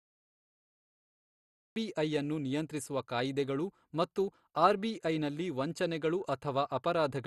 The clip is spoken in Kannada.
ನ ಬಿ ಐಅನ್ನು ನಿಯಂತ್ರಿಸುವ ಕಾಯಿದೆಗಳು ಮತ್ತು ಆರ್ ಬಿ ಐನಲ್ಲಿ ವಂಚನೆಗಳು ಅಥವಾ ಅಪರಾಧಗಳ